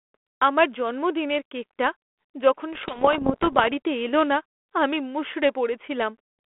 আমার জন্মদিনের কেকটা যখন সময় মতো বাড়িতে এলো না আমি মুষড়ে পড়েছিলাম।